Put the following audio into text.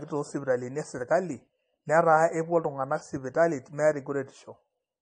toosipitalini esirkali netaa epuo iltung'anak sipitali meeta enkuretisho